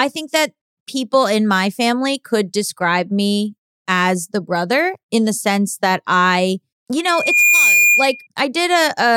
I think that people in my family could describe me as the brother in the sense that I, you know, it's hard. Like I did a, a